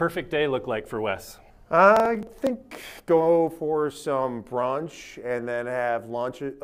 perfect day look like for Wes? I think go for some brunch and then have lunch